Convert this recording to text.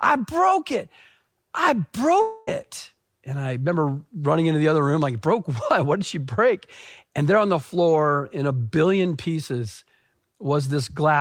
I broke it. I broke it. And I remember running into the other room, like, Broke what? What did she break? And there on the floor in a billion pieces was this